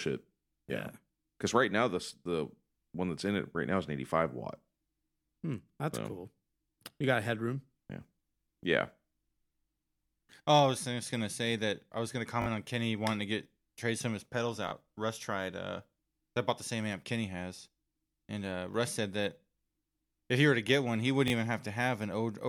it. Yeah, because yeah. right now this the one that's in it right now is an 85 watt. Hmm, that's so. cool. You got headroom. Yeah. Yeah. Oh, I was just gonna say that I was gonna comment on Kenny wanting to get trade some of his pedals out. Russ tried. Uh, I bought the same amp Kenny has, and uh, Russ said that if he were to get one, he wouldn't even have to have an